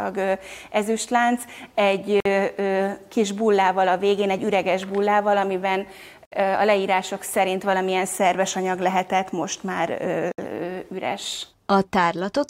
ezüst lánc, egy kis bullával a végén, egy üreges bullával, amiben a leírások szerint valamilyen szerves anyag lehetett, most már üres. A tárlatot